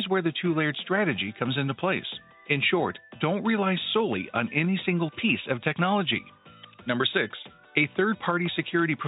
is where the two-layered strategy comes into place. In short, don't rely solely on any single piece of technology. Number 6. A third-party security